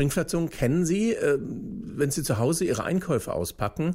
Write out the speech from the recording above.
Shrinkflation kennen Sie, äh, wenn Sie zu Hause Ihre Einkäufe auspacken.